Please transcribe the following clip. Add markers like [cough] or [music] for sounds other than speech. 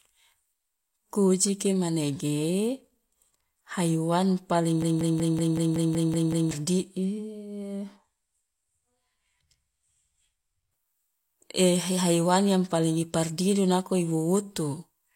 Kwujiki manege haiwan paling pardi [hesitation] [hesitation] hai- haiwan yang paling paling i pardidu nako i wuwutu,